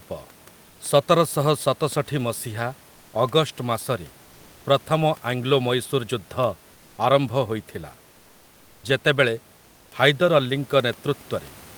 ସତରଶହ ଷତସଠି ମସିହା ଅଗଷ୍ଟ ମାସରେ ପ୍ରଥମ ଆଙ୍ଗ୍ଲୋ ମୈଶୂର ଯୁଦ୍ଧ ଆରମ୍ଭ ହୋଇଥିଲା, ଯେତେବେଳେ ହାଇଦର ଅଲ୍ଲୀଙ୍କ ନେତୃତ୍ୱରେ